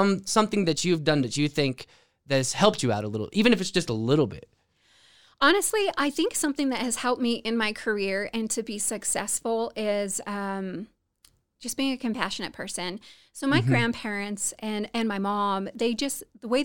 some something that you've done that you think that has helped you out a little even if it's just a little bit Honestly, I think something that has helped me in my career and to be successful is um, just being a compassionate person. So my mm-hmm. grandparents and and my mom, they just the way